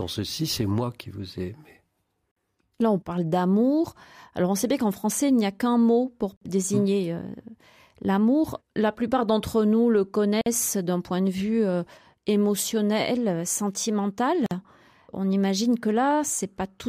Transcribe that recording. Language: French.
en ceci, c'est moi qui vous ai aimé. Là, on parle d'amour. Alors, on sait bien qu'en français, il n'y a qu'un mot pour désigner mmh. euh, L'amour, la plupart d'entre nous le connaissent d'un point de vue euh, émotionnel, sentimental. On imagine que là, c'est pas tout